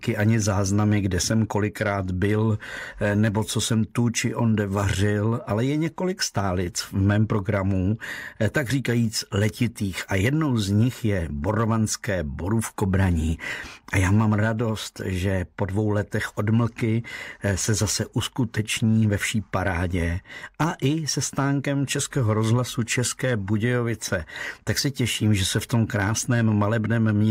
ani záznamy, kde jsem kolikrát byl, eh, nebo co jsem tu či onde vařil, ale je několik stálic v mém programu, eh, tak říkajíc letitých a jednou z nich je borovanské borůvkobraní. A já mám radost, že po dvou letech odmlky eh, se zase uskuteční ve vší parádě a i se stánkem Českého rozhlasu České Budějovice. Tak se těším, že se v tom krásném malebném